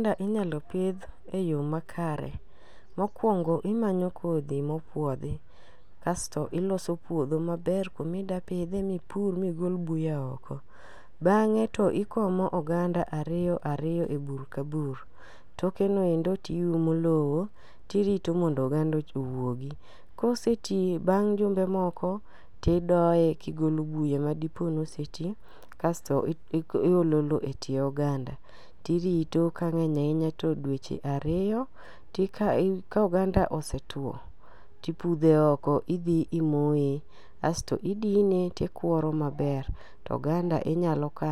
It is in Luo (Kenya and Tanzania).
inyalo pidh e yo makare. Mokwongo imanyo kodh mopuodhi kasto iloso puodho maber kumidapidhe mipur migol buya oko. Bang'e to ikomo oganda ariyo ariyo e bur ka bur, tokenoendo tiumo lowo tirito mondo oganda owuogi. Koseti bang' jumbe moko tidoye kigolo buya madipo noseti kasto iolo lo e tie oganda tirito kang'eny ahinya to dweche ariyo ka oganda osetwo tipudhe oko idhi imoye aasto idine tikworo maber to oganda inyalo